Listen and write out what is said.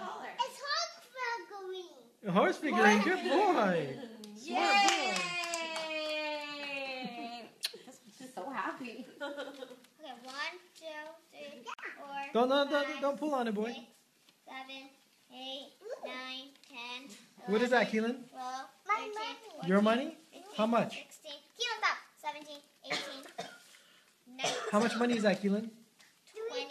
A horse figurine. Good boy. Smart Yay! boy. so happy. okay, one, two, three, four. Don't, do not pull on it, boy. Six, seven, eight, nine, ten. 11, what is that, Kielan? My 13, money. 14, Your money? 15, How much? 16. 17, 18, 19. How much money is that, Kielan?